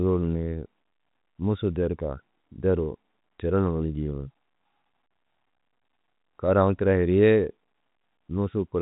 ru urrur ni Mûsou deriga deruu te daha nûŋurii jii ôo. Kaaru au tira hiriye Musu kolo